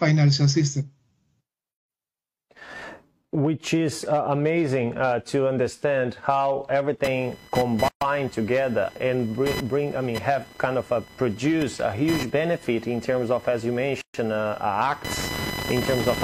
financial system which is uh, amazing uh, to understand how everything combined together and bring, bring I mean, have kind of a produce a huge benefit in terms of, as you mentioned, uh, uh acts in terms of